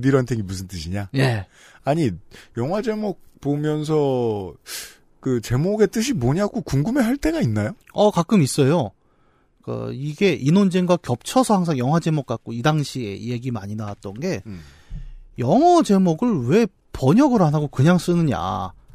구디런팅이 무슨 뜻이냐? 예. 아니, 영화 제목 보면서 그 제목의 뜻이 뭐냐고 궁금해 할 때가 있나요? 어, 가끔 있어요. 그, 이게 이 논쟁과 겹쳐서 항상 영화 제목 갖고 이 당시에 얘기 많이 나왔던 게, 음. 영어 제목을 왜 번역을 안 하고 그냥 쓰느냐.